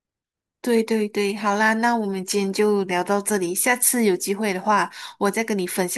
对对对，好啦，那我们今天就聊到这里，下次有机会的话，我再跟你分享